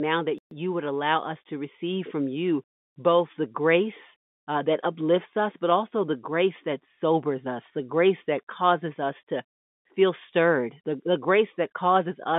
now that you would allow us to receive from you both the grace uh, that uplifts us, but also the grace that sobers us, the grace that causes us to feel stirred, the, the grace that causes us,